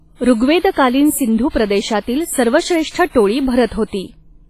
ॠग्वेदकालीन सिंधू प्रदेशातील सर्वश्रेष्ठ टोळी भरत होती.